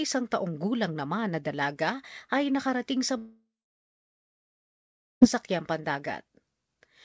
taong gulang naman na dalaga ay nakarating sa sasakyang pandagat.